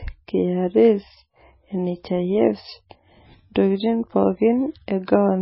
kra, nhif, intokitin pookin e government